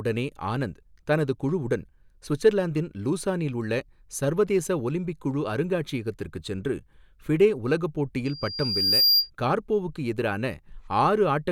உடனே, ஆனந்த் தனது குழுவுடன் சுவிட்சர்லாந்தின் லூசானில் உள்ள சர்வதேச ஒலிம்பிக் குழு அருங்காட்சியகத்திற்குச் சென்று ஃபிடே உலகப் போட்டியில் பட்டம் வெல்ல கார்போவுக்கு எதிரான ஆறு